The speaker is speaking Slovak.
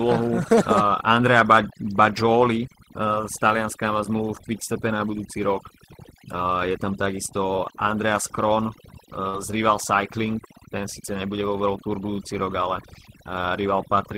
úlohu. Uh, Andrea ba- Bajoli uh, eh, z Talianska má zmluvu v Quickstepe na budúci rok. Uh, je tam takisto Andreas Kron uh, z Rival Cycling. Ten síce nebude vo World Tour budúci rok, ale uh, Rival patrí